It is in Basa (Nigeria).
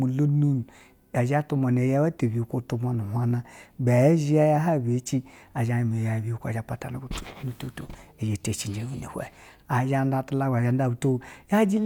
lononu a zha a tumwana yeu biyikwo atumwa nu hwana ba zhe ya wayi ce me ci izha ɛme yeu biyikwo a pata nu bu nu tutu a teteje bu nu ihwan azha nda bu tulagu. A zha a towo iyaji la